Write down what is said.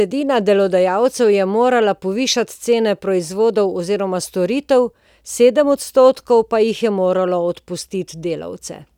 desetina delodajalcev je morala povišati cene proizvodov oziroma storitev, sedem odstotkov pa jih je moralo odpustiti delavce.